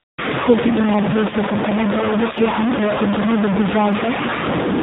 Hubi inaad haysato tallaalada ugu fiican ee cudurada digaaga.